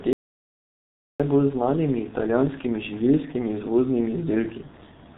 delikatesi, najbolj znanimi italijanskimi živilskimi izvoznimi izdelki.